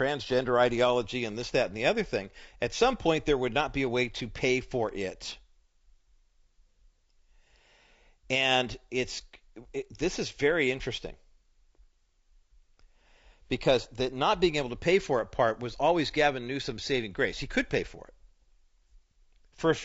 transgender ideology and this, that, and the other thing, at some point there would not be a way to pay for it. And it's it, this is very interesting because the not being able to pay for it part was always Gavin Newsom's saving grace. He could pay for it. First